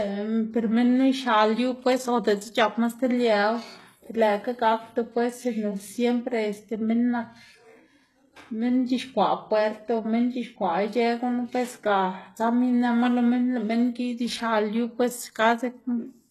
per lëꞌ minnu ixal yu pues o diꞌtse c̲h̲apama sti liëw lëꞌkga gakdu pues, sinda siempre este minn nak minn c̲h̲ixkwaꞌ puert o minn c̲h̲ixkwaꞌ ic̲h̲ëꞌ gunu pues ga tsama ineꞌma lo minn lëꞌ minn giꞌd ixal yu pues xka dzekna.